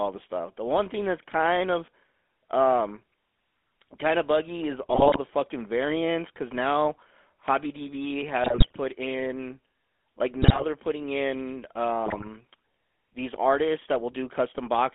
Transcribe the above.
all the stuff the one thing that's kind of um kind of buggy is all the fucking variants because now hobbydb has put in like now they're putting in um these artists that will do custom